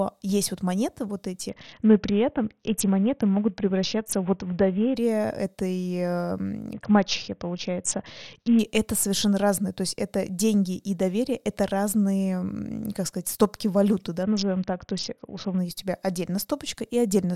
есть вот монеты вот эти, но и при этом эти монеты могут превращаться вот в доверие этой эм, к мачехе, получается. И это совершенно разное. То есть это деньги и доверие, это разные, как сказать, стопки валюты, да, назовем так. То есть, условно, есть у тебя отдельно стопочка и отдельно